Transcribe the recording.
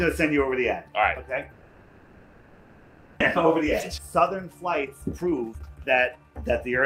gonna send you over the edge. All right. Okay. over the edge. Southern flights prove that that the Earth